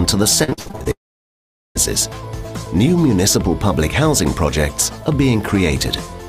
to the centre within services. New municipal public housing projects are being created